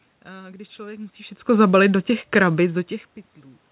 když člověk musí všechno zabalit do těch krabic, do těch pytlů,